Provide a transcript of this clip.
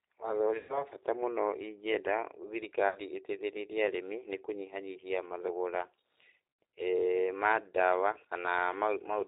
Watho ũrĩa bata mũno ingĩenda thirikari ĩteithĩrĩrie arĩmi nĩ kũnyihanyihia mathogora ma ndawa kana maũndũ